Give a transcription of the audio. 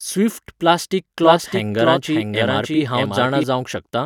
Swift plastic cloth हँगरां ची MRP हांव जाणा जावंक शकता